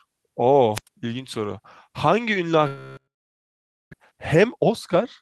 Oo, ilginç soru. Hangi ünlü hem Oscar